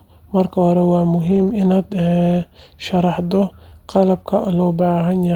marka hore waa muhiim inaad sharaxdo qalabka loo baahan